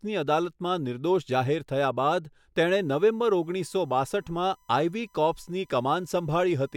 અદાલતમાં નિર્દોષ જાહેર થયા બાદ, તેણે નવેમ્બર ઓગણીસસો બાસઠમાં આઇવી કોર્પ્સની કમાન સંભાળી હતી.